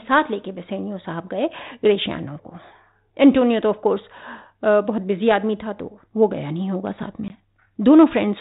साथ लेके बेसैनियो साहब गए ग्रेशियानो को एंटोनियो तो ऑफकोर्स बहुत बिजी आदमी था तो वो गया नहीं होगा साथ में दोनों फ्रेंड्स